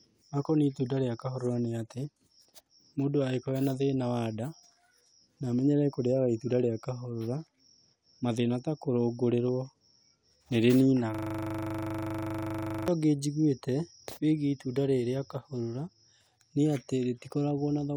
makoniĩ itunda rĩa kahũrũra nĩ atĩ, mũndũ angĩkorwo ena na thĩna wa nda, na amenyere kũrĩaga itunda rĩa kahũrũra, mathĩna ta kũrũngũrĩrwo nĩ rĩninaga. ũngĩ njiguĩte wĩgiĩ itunda rĩrĩ rĩa kahũrũra, nĩ atĩ rĩtikoragwo na